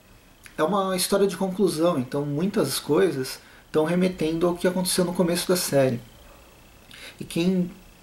é uma história de conclusão, então muitas coisas estão remetendo ao que aconteceu no começo da série. E quem